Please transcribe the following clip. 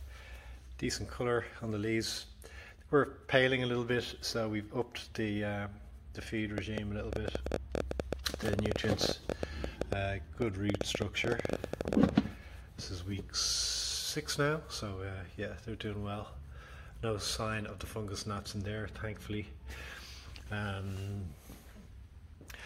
decent color on the leaves. We're paling a little bit, so we've upped the uh, the feed regime a little bit. The nutrients, uh, good root structure, this is week six now, so uh, yeah, they're doing well. No sign of the fungus gnats in there, thankfully. Um,